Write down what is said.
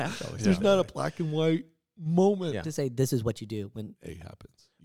there's not a black and white moment yeah. to say this is what you do when A happens. You